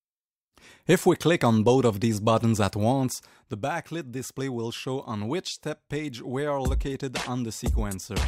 If we click on both of these buttons at once, the backlit display will show on which step page we are located on the sequencer.